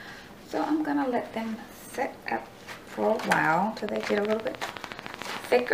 So I'm going to let them set up for a while until they get a little bit thicker